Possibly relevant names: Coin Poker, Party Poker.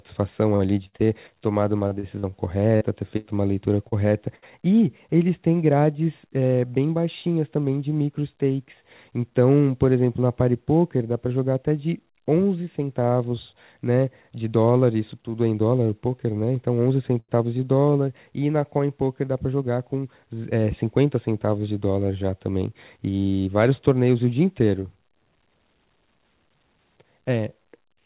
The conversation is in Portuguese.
satisfação ali de ter tomado uma decisão correta, ter feito uma leitura correta, e eles têm grades eh, bem baixinhas também de micro stakes, então, por exemplo, na Party Poker dá para jogar até de 11 centavos, né, de dólar, isso tudo é em dólar, o poker, né? Então 11 centavos de dólar e na Coin Poker dá pra jogar com z- eh, 50 centavos de dólar já também. E vários torneios o dia inteiro. É,